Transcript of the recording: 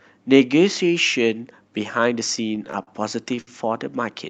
negotiation behind the scene are positive for the market